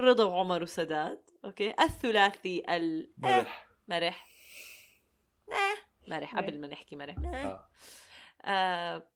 رضا وعمر وسداد اوكي الثلاثي المرح مرح إيه، مرح إيه، مرح قبل ما نحكي مرح آه. إيه. آه،